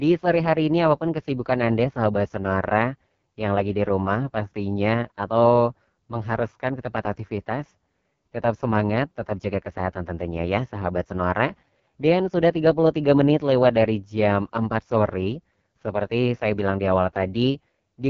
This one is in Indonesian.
Di sore hari ini apapun kesibukan Anda sahabat Sonora Yang lagi di rumah pastinya Atau mengharuskan ke tempat aktivitas Tetap semangat, tetap jaga kesehatan tentunya ya sahabat Sonora Dan sudah 33 menit lewat dari jam 4 sore Seperti saya bilang di awal tadi di